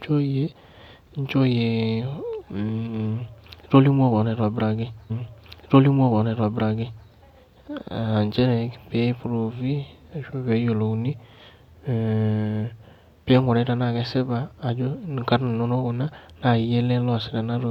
inchoyie itolimuo keon aitobiraki. Njere pipruvi ashu peyiolouni ping'urari tenaa kesipa tenaa kaninonok kuna, na yie ele loosita enatoki.